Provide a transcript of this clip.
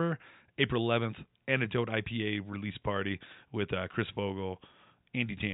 April 11th, Antidote IPA release party with uh, Chris Fogal, Andy